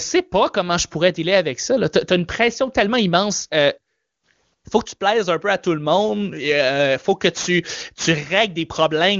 sais pas comment je pourrais dealer avec ça. T'as une pression tellement immense. Euh, faut que tu plaises un peu à tout le monde. Euh, faut que tu, tu règles des problèmes